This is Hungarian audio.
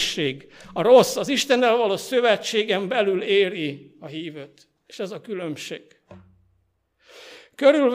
nehézség, a rossz, az Istennel való szövetségen belül éri a hívőt. És ez a különbség. Körülveszi